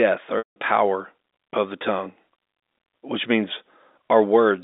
death are power of the tongue, which means our words